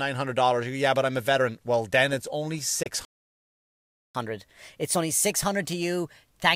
nine hundred dollars." Yeah, but I'm a veteran. Well, then it's only six hundred. It's only six hundred to you.